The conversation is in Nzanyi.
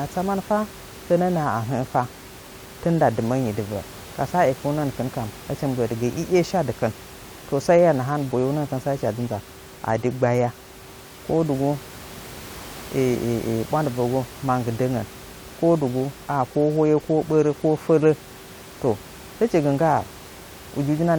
tsaman fa, sənə nə'ə a hə'ə fa, tɨn nda dɨmə'ənyi dɨvə. Ka, səekuunəkɨn nə ja, eheh shadɨkin. To sai hya nahan boyeunəngənkɨn sai hɨcha dɨ nza a di gbaya ko dugu ɓwandɨvəgu ma nggɨɗəngən. Ko dugu ko hoye ko ɓərə, ko fələ. To, tɨchi gɨ ngga'a ujiujin